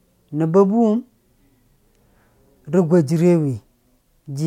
nəb ba buuwʊm, rʊ gwa jɨre wi ji